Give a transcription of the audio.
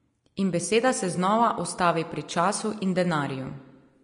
In beseda se znova ustavi pri času in denarju.